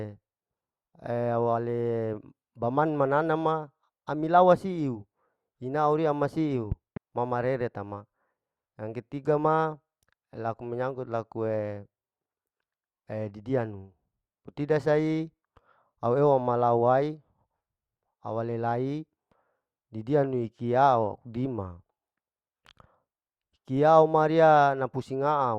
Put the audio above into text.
awale baman manana ma ami lawa siu, inau riya ama siu ma ma rere tama, yang ke tiga ma, laku menyangkut laku didianu putida sai, au eu malawai awalelai didianu ikiau dima, ikiyau ma riya na pusing a'au,